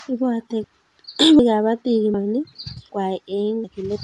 Iboti kabatiik imbaroniik kwai eng kagiletabgei.